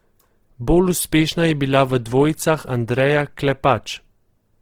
Bolj uspešna je bila v dvojicah Andreja Klepač.